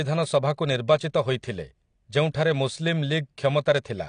ସଭାକୁ ନିର୍ବାଚିତ ହୋଇଥିଲେ, ଯେଉଁଠାରେ ମୁସ୍‌ଲିମ୍ ଲୀଗ୍ କ୍ଷମତାରେ ଥିଲା ।